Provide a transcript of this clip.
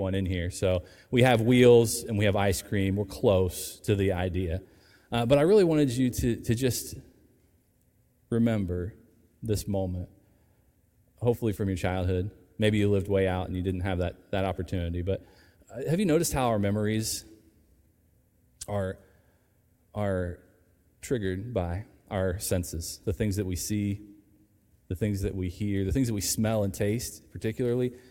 one in here. So we have wheels and we have ice cream. We're close to the idea. Uh, but I really wanted you to, to just remember this moment, hopefully from your childhood. Maybe you lived way out and you didn't have that, that opportunity. But uh, have you noticed how our memories are are triggered by our senses, the things that we see, the things that we hear, the things that we smell and taste, particularly,